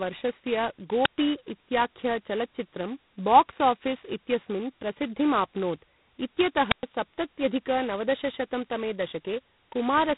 तमवर्षस्य 'गोपी' इत्याख्यचलच्चित्रं box office इत्यस्मिन् प्रसिद्धिमाप्नोत् इत्यतः सप्तत्यधिक नवदशशतं तमे दशके कुमारस्य